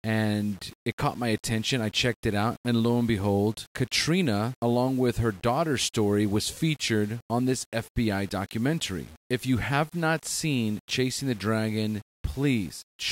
And it caught my attention. I checked it out. And lo and behold, Katrina, along with her daughter's story, was featured on this FBI documentary. If you have not seen Chasing the Dragon, please